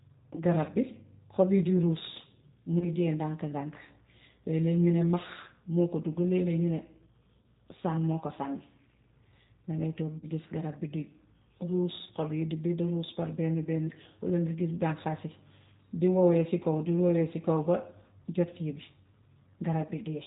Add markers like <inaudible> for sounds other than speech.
garab bi, xob yi di ruus, muy dee ndànk-ndànk. Lee-lee ñu ni max moo ko duggu, lee-lee ñu saam moo ko sàmmi. Dangay toog gis garab bi di ruus xob yi <hesitation> par benn benn walla nga bis bànqaas yi di howee si kaw di howee si kaw ba jot kii bi garab gi dee.